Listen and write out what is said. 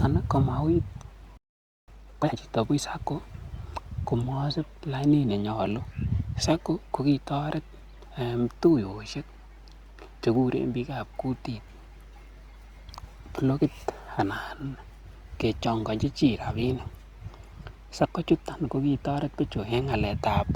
kokoyai chito buch SACCO komosib lainit nenyolu, SACCO ko kitoret tuyoshek chekuren biikab kutit blokit anan kechongochi chii rabinik, SACCO chuton ko kitoret bichuton en aleetab